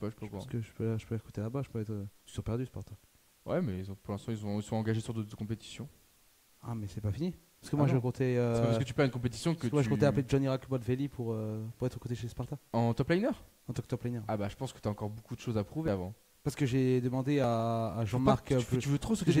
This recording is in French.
peux que je peux, écouter là-bas, je peux être Sparta. Ouais, mais pour l'instant, ils, sont engagés sur d'autres compétitions. Ah, mais c'est pas fini. Parce que ah moi, je comptais. parce que tu peux une compétition que. Moi, tu... je comptais appeler Johnny Veli pour, pour être aux chez Sparta. En top liner En top, top liner. Ah bah, je pense que as encore beaucoup de choses à prouver avant. Parce que j'ai demandé à, Jean-Marc. Euh, tu, veux trop J'ai